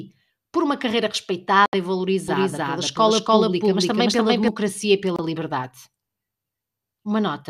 por uma carreira respeitada e valorizada pela escola pública, mas também pela democracia e pela liberdade. Uma nota: